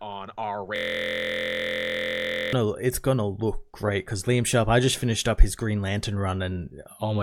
on R-rated gonna it's gonna look great because Liam Sharp. I just finished up his Green Lantern run, and oh my